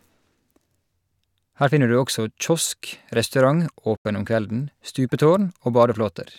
Her finner du også kiosk, restaurant (åpen om kvelden), stupetårn og badeflåter.